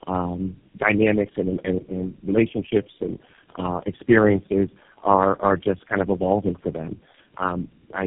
um, dynamics and, and, and, relationships and uh, experiences are, are just kind of evolving for them. Um, I